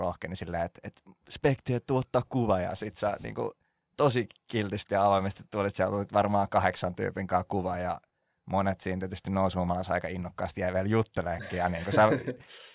rohkeni silleen, että, että spekti, että tuottaa kuva. Ja sitten sä niin kuin, tosi kiltisti ja avoimesti tulit. siellä tulit varmaan kahdeksan tyypin kanssa kuva ja monet siinä tietysti nousuhumalassa aika innokkaasti jäi vielä jutteleekin. Ja niin kuin sä